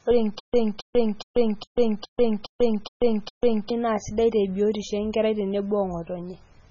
ore naa sidai te biotisho enkerai tenebo ong'otonye